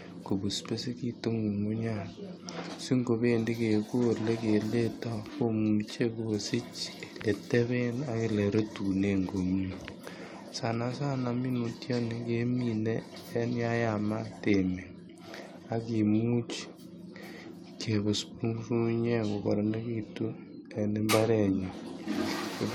ko besbesekitun ngungunyat si ngobendi kegole keleto komuche kosich yeteben ak ele rutunen komie, sana sana minutioni kemine en yan yamat emet ak kimuch kebusbus ngungunyek ko koronekitun en imbarenyun